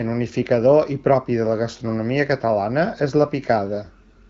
unificador i propi de la gastronomia catalana és la picada.